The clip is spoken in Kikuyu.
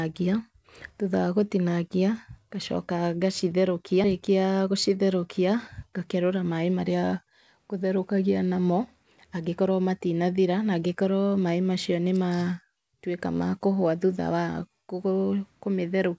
thutha wa gũtinangia ngacoka ngacitherũkia, ndarĩkia gũcitherũkia ngakerũra maaĩ marĩa ngũtherũkagia namo angĩkorwo matinathira. Na angĩkorwo maaĩ macio nĩmatuĩka ma kũhwa thutha wa kũmĩtherũkia